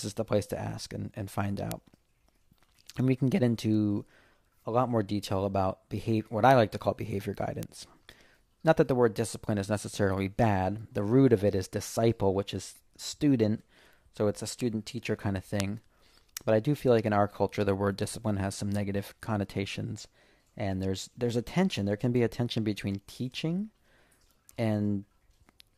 is the place to ask and, and find out. And we can get into a lot more detail about behave what I like to call behavior guidance. Not that the word discipline is necessarily bad. The root of it is disciple, which is student, so it's a student teacher kind of thing. But I do feel like in our culture the word discipline has some negative connotations and there's there's a tension. There can be a tension between teaching and